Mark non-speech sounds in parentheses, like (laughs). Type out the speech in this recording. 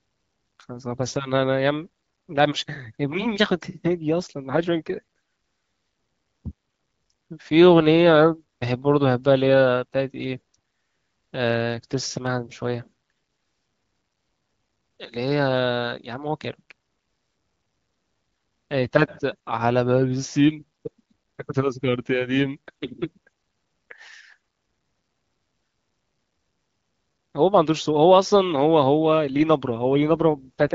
خلاص، بس انا انا يا عم لا مش (laughs) يا مين بياخد (laughs) هدية اصلا ما حدش بيعمل كده في اغنيه بحب برضه بحبها اللي هي بتاعت ايه آه كنت لسه سامعها من شويه اللي هي يا عم هو كان آه، بتاعت على باب السين (laughs) تذكرة قديم هو ما عندوش صوت هو اصلا هو هو ليه نبره هو ليه نبره بتاعت